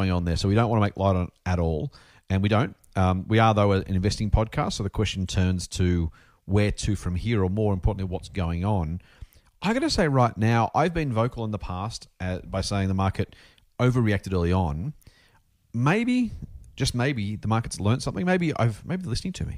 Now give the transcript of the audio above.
on there. So we don't want to make light on at all, and we don't. Um, we are though an investing podcast, so the question turns to where to from here, or more importantly, what's going on. I got to say right now, I've been vocal in the past at, uh, by saying the market overreacted early on. Maybe, just maybe, the market's learned something. Maybe I've maybe they're listening to me.